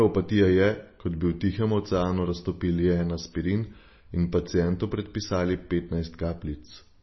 Homeopatija je, kot bi v Tihem oceanu raztopili en aspirin in pacientu predpisali petnajst kapljic.